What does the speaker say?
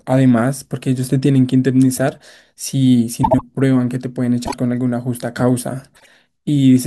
además, porque ellos te tienen que indemnizar si, si no prueban que te pueden echar con alguna justa causa. Y dices